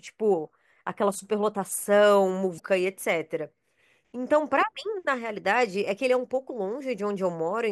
tipo aquela superlotação, muvuca e etc. Então, pra mim, na realidade, é que ele é um pouco longe de onde eu moro,